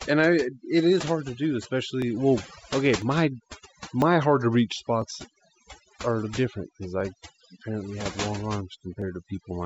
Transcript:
I it is hard to do, especially well, okay, my my hard to reach spots are different cuz I apparently have long arms compared to people my